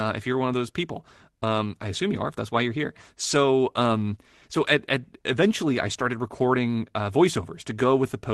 uh, if you're one of those people. Um, I assume you are. If that's why you're here. So, um, so at, at, eventually, I started recording uh, voiceovers to go with the